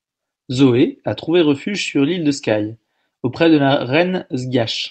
Zoey a trouvé refuge sur l'île de Skye, auprès de la reine Sgiach.